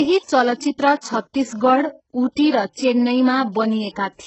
केही चलचित्र छत्तिसगढ, उटी र चेन्नईमा बनिएका